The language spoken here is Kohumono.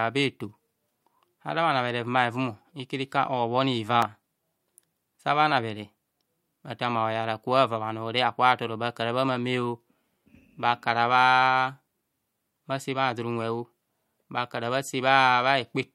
bhe to ahara bhanabhere ikarika obhoniva sa bhana bhere bhatama oyaro aka bhava bhano a kabha toro bakarabha mama bakara bha ba kar abha se bhadom unwe ba kara b hase bha bha bhe kpei to